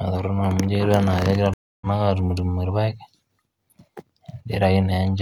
metorino amu enji etiu anaa ketii ltunganak atumtumo irpaek tengaraki naa